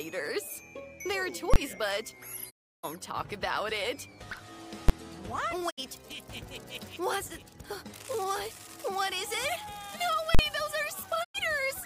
They're toys, but won't talk about it. What? Wait. What's it? What? What is it? No way! Those are spiders!